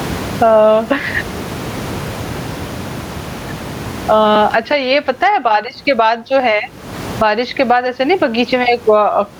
हाँ, हाँ, अच्छा ये पता है बारिश के बाद जो है बारिश के बाद ऐसे नहीं बगीचे में एक अ,